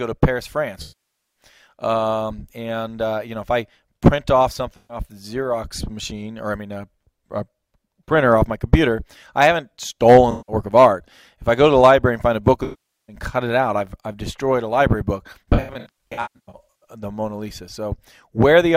go to Paris, France, Um, and uh, you know, if I print off something off the Xerox machine, or I mean, uh, printer off my computer, I haven't stolen work of art. If I go to the library and find a book of cut it out, I've, I've destroyed a library book, but I haven't gotten the, the Mona Lisa. So where the